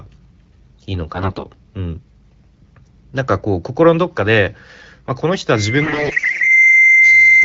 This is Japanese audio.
いいのかなと。うん、なんかこう心のどっかで、まあ、この人は自分のあの、